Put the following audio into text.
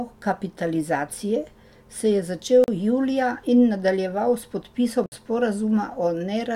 dokapitalizacije se je začel julija in nadaljeval s podpisom sporazuma o